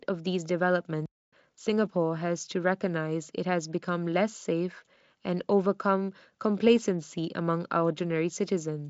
of these developments Singapore has to recognise IT has become less safe and overcome complacency among ordinary citizens